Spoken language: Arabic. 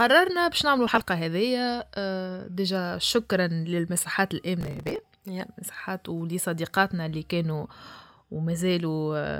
وقررنا باش نعملوا الحلقة هذية آه، ديجا شكرا للمساحات الآمنة هذية مساحات ولصديقاتنا اللي كانوا ومازالوا آه،